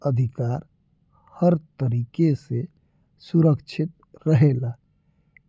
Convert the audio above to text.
अधिकार हर तरीके से सुरक्षा रहल।